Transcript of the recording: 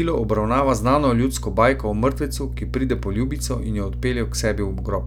obravnava znano ljudsko bajko o mrtvecu, ki pride po ljubico in jo odpelje k sebi v grob.